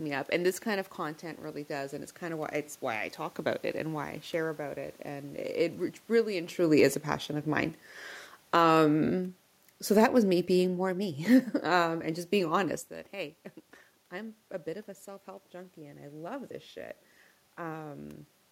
me up. And this kind of content really does. And it's kind of why it's why I talk about it and why I share about it. And it really and truly is a passion of mine. Um, so that was me being more me um, and just being honest that, hey, I'm a bit of a self help junkie and I love this shit. Um,